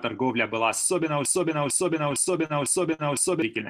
работорговля была особенно продолжительности.